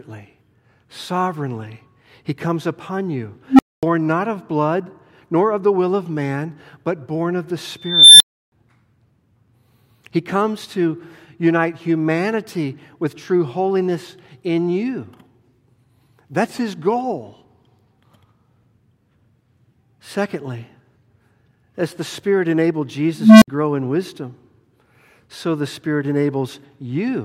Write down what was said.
sovereignly, He comes upon you, born not of blood, nor of the will of man, but born of the Spirit. He comes to unite humanity with true holiness in you. That's his goal. Secondly, as the Spirit enabled Jesus grow in wisdom, so the Spirit enables you